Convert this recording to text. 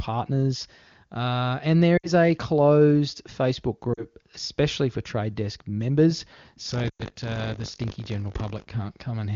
partners. Uh, and there a closed Facebook group, especially for trade desk members, so that uh, the stinky general public can't come and